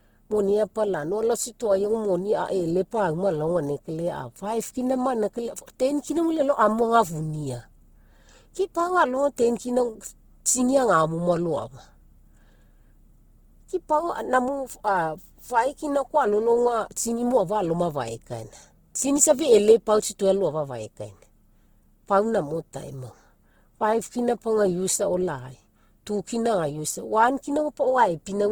Moniai apalagaina, or alao tsitoai moni eele pauma alao ganinagai kai five kina ma ganinagai, ten kina auga alao amu agafunia. Ke pau alogai ten kina tsini agaomo mo aloafa, ke pau namo five kina koa alolao auga tsini moafa aloma afaekaina. Tsini safa eele pau tsitoai aloafa afaekaina. pau namo time auga, five kina ega use ao lai two kina ega use one kina auga pau ao aepinauga